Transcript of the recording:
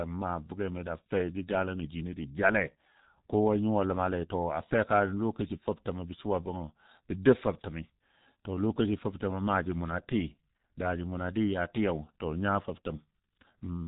maa bʊgɛmɔ da fɛ jəjalən jino jə jale kowa nyuwa ləmale to feka lokaci fəbtəm bɔ suwa bəngɔ bə dou fəbtəmi to lokaci fəbtəmɔ maaji munɔ tɨ, da jə munɔ a diyo to n nya fəbtəm, nan